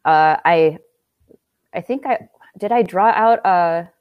uh, I, I think I did. I draw out a